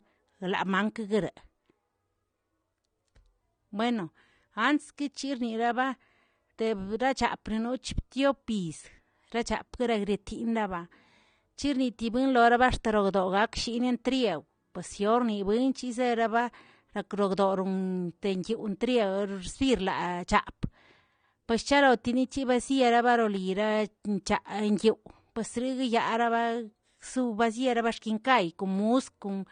lamankeꞌ guereꞌe, bueno ants kichirniniba teberbxa parnoch diopyiz rachapgreretilaba chirnitilodan baxtelgordoloko chinientriew pasiorni wench zeraba yakrogdodon nyetiw trerian xsirlaapꞌ pues sharochiritinibsiꞌ yabaroriya wchaꞌ nyew' ziriguiyagabaa xzyoobarsegaya kay komost